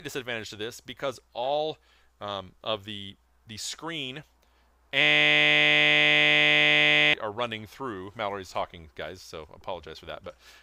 disadvantage to this because all um, of the the screen and are running through. Mallory's talking, guys, so apologize for that. But